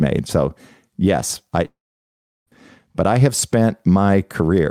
made. So, yes, I, But I have spent my career